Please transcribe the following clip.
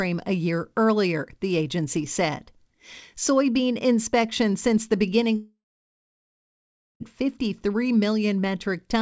frame a year earlier, the agency said. Soybean inspections since the beginning at 53 million metric